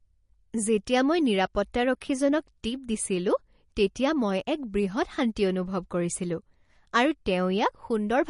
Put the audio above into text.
যেতিয়া মই নিৰাপত্তাৰক্ষীজনক টিপ দিছিলো তেতিয়া মই এক বৃহৎ শান্তি অনুভৱ কৰিছিলো, আৰু তেওঁ ইয়াক সুন্দৰভাৱে